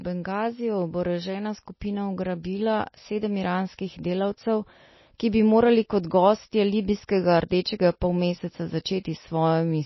Bengaziju oborožena skupina ugrabila sedem iranskih delavcev, ki bi morali kot gostje Libijskega rdečega polmeseca začeti svojo